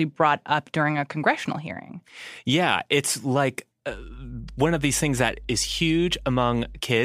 brought up during a congressional hearing. Yeah, it's like uh, one of these things that is huge among kids